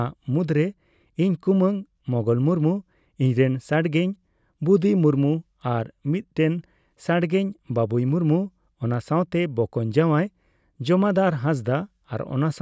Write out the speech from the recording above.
ᱢᱩᱫᱽᱨᱮ ᱤᱧ ᱠᱩᱢᱟᱹᱝ ᱢᱚᱝᱜᱚᱞ ᱢᱩᱨᱢᱩ, ᱤᱧᱨᱮᱱ ᱥᱟᱰᱜᱮᱧ ᱵᱩᱫᱤ ᱢᱩᱨᱢᱩ, ᱟᱨ ᱢᱤᱫᱴᱮᱱ ᱥᱟᱰᱜᱮᱧ ᱵᱟᱵᱩᱭ ᱢᱩᱨᱢᱩ, ᱚᱱᱟᱥᱟᱣᱛᱮ ᱵᱚᱠᱚᱧ ᱡᱟᱣᱟᱭ ᱡᱚᱢᱟᱫᱟᱨ ᱦᱟᱸᱥᱫᱟ, ᱟᱨ ᱚᱱᱟ